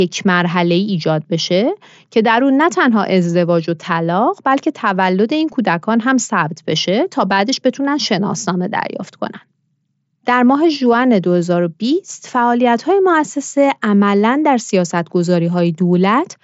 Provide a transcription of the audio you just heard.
یک مرحله ایجاد بشه که در اون نه تنها ازدواج و طلاق بلکه تولد این کودکان هم ثبت بشه تا بعدش بتونن شناسنامه دریافت کنن. در ماه جوان 2020 فعالیت های مؤسسه عملا در سیاست گذاری های دولت